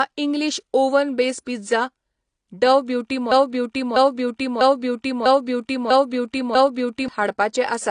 English oven base pizza, Dove beauty काडपाचे आसात,